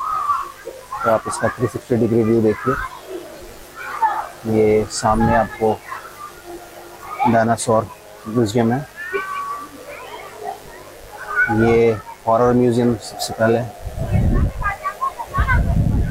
तो आप इसका 360 डिग्री व्यू देखिए ये सामने आपको डायनासोर म्यूज़ियम है ये हॉरर म्यूज़ियम सबसे पहले